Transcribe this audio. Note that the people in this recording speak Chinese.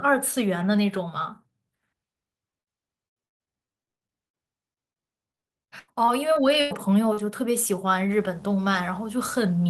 二次元的那种吗？哦，因为我也有朋友就特别喜欢日本动漫，然后就很迷